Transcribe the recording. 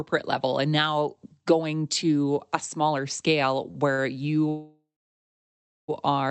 corporate level and now going to a smaller scale where you are